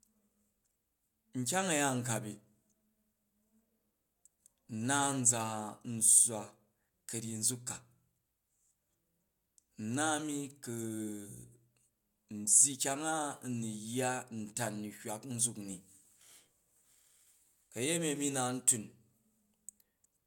nkyang aya nkap i nna nza n swa ka̱ryyi nzuk ka, nna a̱mi ku nbyyi kyang a u nu yya ntan hywak nzuk ni ka̱yemi a̱mi nna ntun,